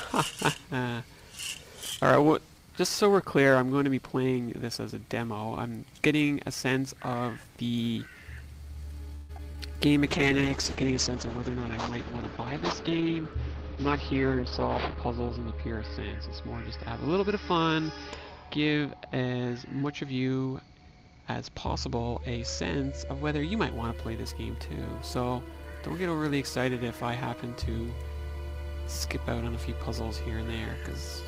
Alright, well, just so we're clear, I'm going to be playing this as a demo. I'm getting a sense of the game mechanics, getting a sense of whether or not I might want to buy this game. I'm not here to solve the puzzles in the pure sense. It's more just to have a little bit of fun, give as much of you as possible a sense of whether you might want to play this game too. So don't get overly excited if I happen to skip out on a few puzzles here and there, because